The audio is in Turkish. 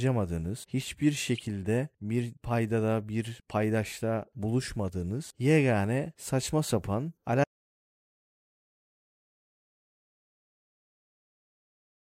harcamadığınız, hiçbir şekilde bir paydada, bir paydaşta buluşmadığınız yegane saçma sapan